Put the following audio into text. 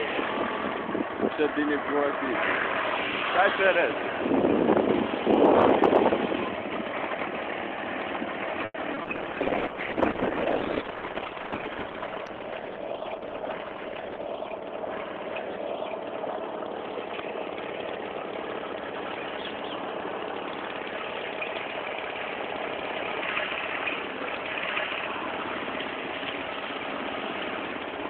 شاديني بواتي عشرات